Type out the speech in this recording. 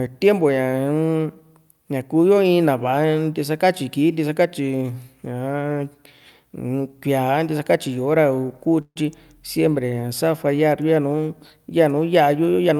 tiempo ñaa-m ñaku yo in na va´a ntisakatyi kii ntisakatyi ñaa u-m kuía ntisakatyi yó´o ra ni kú tyi siempre ña sá fallar yo yanu yaá yu´u yo yanu